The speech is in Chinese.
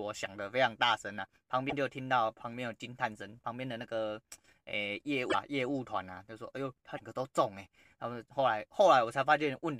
锣，响得非常大声啊！旁边就听到旁边有惊叹声，旁边的那个。哎，业务啊，业务团啊，就说，哎呦，他个都中哎。他们后来，后来我才发现问